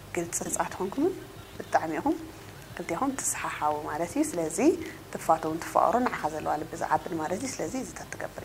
قلت نزع تخونكم بالتعميهم قلت يهم تصحح أو مارسي سلزي تفاتو وتفارو نعخذ الوال بزعب المارسي سلزي زي تتقبرينك